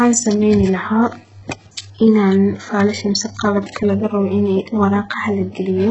sameyni inii falasha warqada lugurido